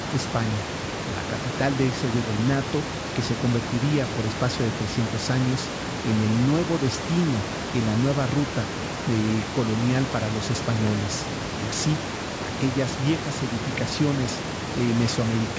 España, a la capital de ese virreinato que se convertiría por espacio de 300 años en el nuevo destino, en la nueva ruta eh, colonial para los españoles. Y así, aquellas viejas edificaciones eh, mesoamericanas